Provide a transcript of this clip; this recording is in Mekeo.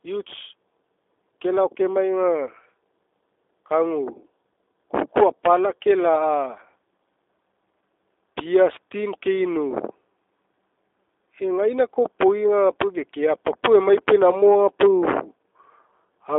Youths kelao kemai aga kuku apala kela'a, pia steam keinu, egaina kopoi aga pau fekeapa. Paul emai numo aga pau